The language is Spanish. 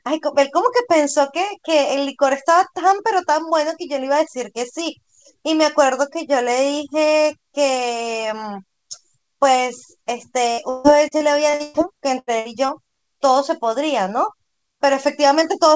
ay, co- él como que pensó que, que el licor estaba tan, pero tan bueno que yo le iba a decir que sí. Y me acuerdo que yo le dije que, mm, pues, este, una vez yo le había dicho que entre él y yo todo se podría, ¿no? Pero efectivamente todo